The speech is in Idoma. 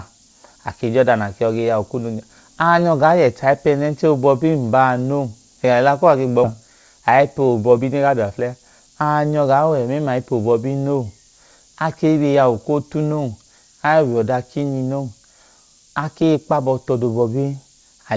a ke je ọda na ke yọi yiyawu kunu a. A nyọ gaa yẹ che ayipẹnẹnchẹ obọbi n ba a noo. Ẹga nẹ e ge gbọọ a. ayipẹ obọbi nẹ e gaa da uwọ aflẹyi a. A nyọ gaa wẹ mla ayipẹ obọbi noo. A hee yiyawu ku otu noo. A hee wẹ ọda ku inyi noo. A ke hee kpo abọ tu ọda obọbin. A